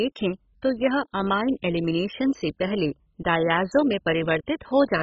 देखें तो यह अमाइन एलिमिनेशन से पहले डाईऐज़ो में परिवर्तित हो